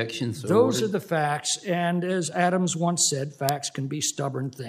those are, the facts, and as Adams once said, facts can be stubborn